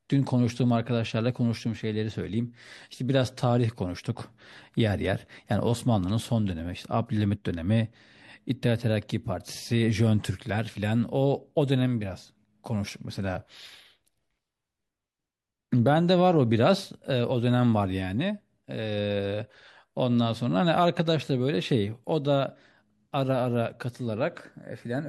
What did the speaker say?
dün konuştuğum arkadaşlarla konuştuğum şeyleri söyleyeyim. İşte biraz tarih konuştuk yer yer. Yani Osmanlı'nın son dönemi işte Abdülhamit dönemi, İttihat Terakki Partisi, Jön Türkler filan o o dönemi biraz konuştuk mesela. Bende var o biraz. Ee, o dönem var yani. Ee, ondan sonra hani arkadaşla böyle şey o da ara ara katılarak e, filan